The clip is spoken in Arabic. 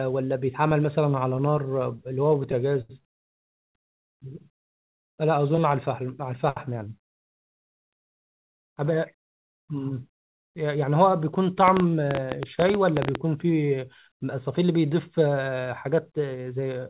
ولا بيتعمل مثلا على نار اللي هو بوتاجاز؟ لا أظن على الفحم على الفحم يعني مم. يعني هو بيكون طعم آه، شاي ولا بيكون فيه الصفي اللي بيضيف آه، حاجات آه، زي